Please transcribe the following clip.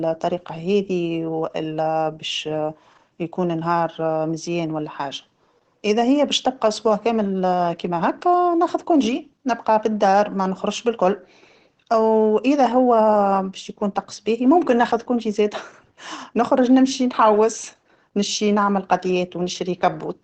بالطريقه هاذي وإلا باش يكون النهار مزيان ولا حاجه، إذا هي باش تبقى اسبوع كامل كيما هاكا ناخذ إجازة نبقى فالدار، ما نخرجش بالكل، أو إذا هو باش يكون طقس باهي ممكن ناخذ إجازة زاده نخرج نمشي نحوس نمشي نعمل قاضيات ونشري كابوت،